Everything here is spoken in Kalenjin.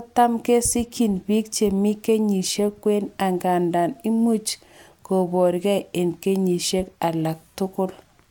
kotam kesikyin biik chemi kenyisiekab kwen, angandan imuch koborkei en kenyisiek alak tugul.